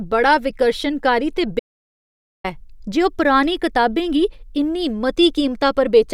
एह् बड़ा विकर्शनकारी ते ऐ जे ओह् पुरानी कताबें गी इन्नी मती कीमता पर बेचा